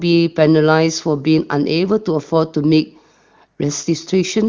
be penalised for being unable to afford to make restitution